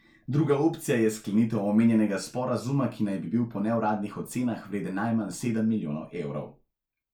Druga opcija je sklenitev omenjenega sporazuma, ki naj bi bil po neuradnih ocenah vreden najmanj sedem milijonov evrov.